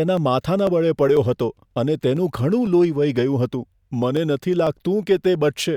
તેના માથાના બળે પડ્યો હતો અને તેનું ઘણું લોહી વહી ગયું હતું. મને નથી લાગતું કે તે બચશે.